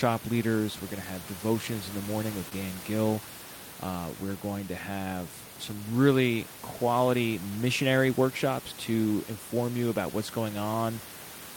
leaders. We're going to have devotions in the morning with Dan Gill. Uh, we're going to have some really quality missionary workshops to inform you about what's going on